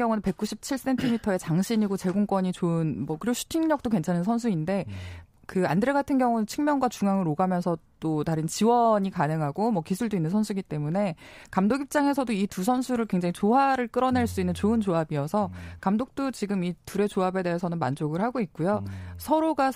경우는 197cm의 장신이고 제공권이 좋은 뭐 그리고 슈팅력도 괜찮은 선수인데 음. 그 안드레 같은 경우는 측면과 중앙을 오가면서 또 다른 지원이 가능하고 뭐 기술도 있는 선수기 때문에 감독 입장에서도 이 두 선수를 굉장히 조화를 끌어낼 수 있는 좋은 조합이어서 음. 감독도 지금 이 둘의 조합에 대해서는 만족을 하고 있고요. 음. 서로가